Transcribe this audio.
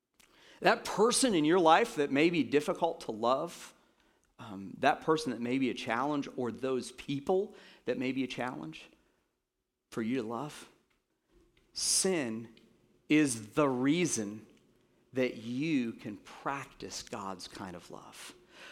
That person in your life that may be difficult to love, um, that person that may be a challenge, or those people that may be a challenge for you to love, sin is the reason that you can practice God's kind of love.